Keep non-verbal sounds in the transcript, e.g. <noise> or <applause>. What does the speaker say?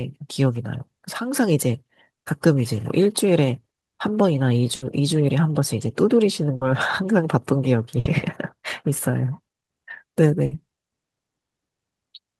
기억이 나요. 그래서 항상 이제 가끔 이제 뭐 일주일에 한 번이나 이주이주일에한 번씩 이제 두드리시는 걸 <laughs> 항상 봤던 기억이 <laughs> 있어요. 네네.